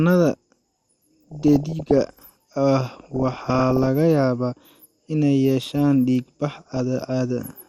dheddigga ah waxaa laga yaabaa inay yeeshaan dhiig-bax